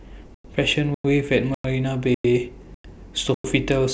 Passion Wave At Marina Bay Sofitel